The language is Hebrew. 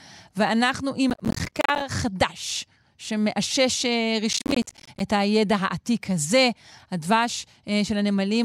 ואנחנו עם מחקר חדש. שמאשש אה, רשמית את הידע העתיק הזה. הדבש אה, של הנמלים